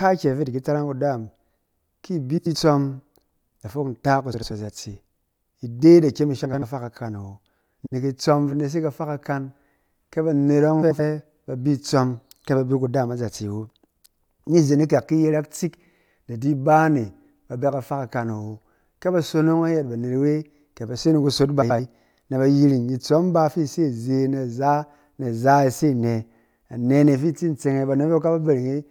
kakyɛfi ida tarang kudaam ngɔn. ki ibi itsɔm ida fok nta kusot a zatse, ide da kyemishan kafa kakan awo, nek itsɔm fi nesek kafa kakan ke banet yɔng fe ba bi ttsɔm kɛ ba bi kudaam a zatse awo. Ni ikak ki yɛrɛ tsik ida di iba ne ba bɛ kafa kakan awo. kɛ ba sonong ayɛt banet awe, ke ba se ni kusot barayi na ba yiring ni itsɔm ba fi ise aze na azan a aza ise ane, ane nefi itsin tseng e? Banet yɔng fɛ ba kaba bereng e